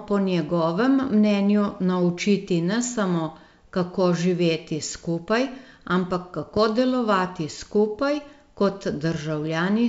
po njegovem mnenju naučiti ne samo, kako živeti skupaj, ampak kako delovati skupaj kot državljani